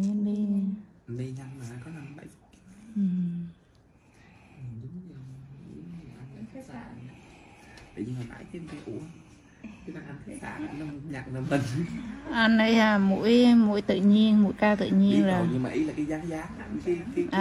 anh bi anh đi nhanh mà có năm bảy phút chứ ừ. tự nhiên hồi nãy cái cái thằng anh ấy à, mũi mũi tự nhiên mũi cao tự nhiên là rồi, nhưng mà ý là cái dáng dáng ảnh cái cái, cái,